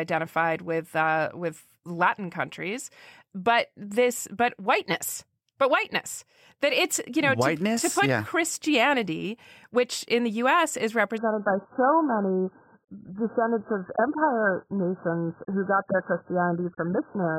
identified with uh, with Latin countries, but this but whiteness. But whiteness, that it's, you know, whiteness? To, to put yeah. Christianity, which in the US is represented by so many descendants of empire nations who got their Christianity from missionaries,